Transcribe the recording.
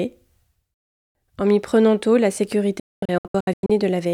En m'y prenant tôt, la sécurité serait encore avinée de la